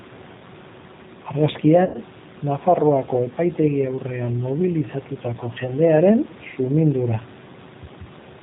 Argazkian, Nafarroako epaitegi aurrean mobilizatutako jendearen sumindura.